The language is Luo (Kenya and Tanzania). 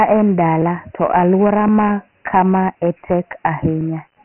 en dala, to alwora ma kama e tek ahinya.